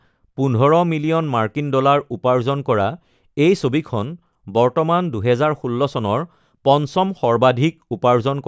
(১৫ million মাৰ্কিন dollar) উপাৰ্জন কৰা এই ছবিখন বৰ্তমান ২০১৬ চনৰ পঞ্চম সৰ্বাধিক উপাৰ্জন